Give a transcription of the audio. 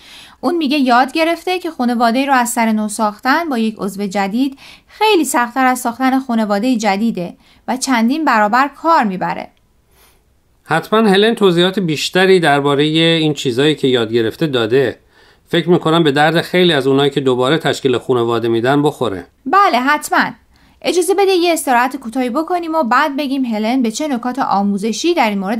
اون میگه یاد گرفته که خانواده رو از سر نو ساختن با یک عضو جدید خیلی سختتر از ساختن خانواده جدیده و چندین برابر کار میبره. حتما هلن توضیحات بیشتری درباره این چیزایی که یاد گرفته داده. فکر میکنم به درد خیلی از اونایی که دوباره تشکیل خانواده میدن بخوره. بله حتما. اجازه بده یه استراحت کوتاهی بکنیم و بعد بگیم هلن به چه نکات آموزشی در این مورد